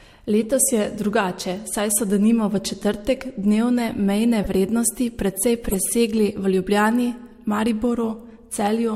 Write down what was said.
Letos je drugače, saj so denimo v četrtek dnevne mejne vrednosti precej presegli v Ljubljani, Mariboru, Celju,